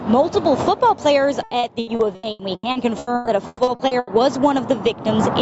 multiple football players at the U of A, and we can confirm that a football player was one of the victims